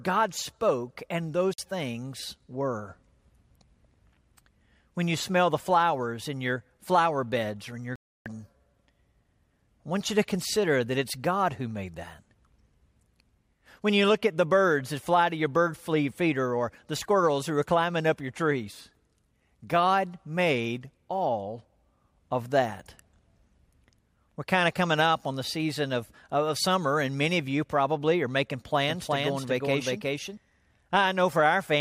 God spoke and those things were when you smell the flowers in your flower beds or in your garden. I want you to consider that it's God who made that. When you look at the birds that fly to your bird feeder or the squirrels who are climbing up your trees, God made all of that. We're kind of coming up on the season of, of, summer, and many of you probably are making plans to go on vacation. I know for our family,